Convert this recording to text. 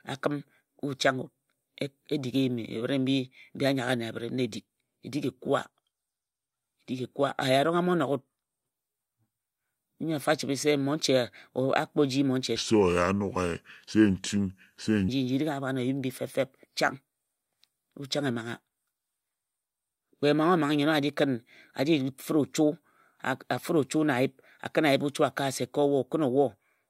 kǝm wut chang o e dik eyim edim ebhǝre mbi anyaghe ane ebhere na e dik. E dik ekua, e dik kue, aya erong amo nok wut mfamfa a kpo ji mmonche se oya a noghaye se ntung. Erik aja afo ano eyim mbi fep chang. Wut chang e mangha. Kpe e manghe omanghe nnnyen owa a ji kǝn a ji fǝt ochu na ayip a kǝn ayip ochu se ko wo o kǝn o wo